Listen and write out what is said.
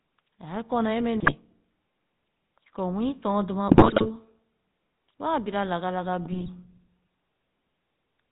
ɛɛ kɔne mɛ ne kɔ nwii tɔn dum a borloo waa bira laga laga bii